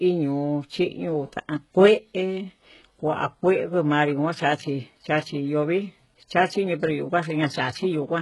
chiño ta'a kue manri kua manri kuxhachí, chachi ñovii chachi yuu kua